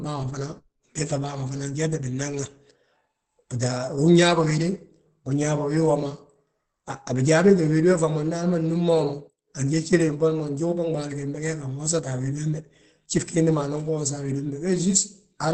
unbiiŧa bàa ma fana jeted binnaŋna. Tita unñaabà wéde, unñaabà wii wom ma, a bijaa bége wédi ma faŋ ma ndi hali ma nnúmma wi mo. Anjéjede njali ma ubiiŧam bo fjugubun ɓaali gembe gee gi anwosate a wédi wembe, gjif gilli ma anwosati gi a wédi wembe we just hara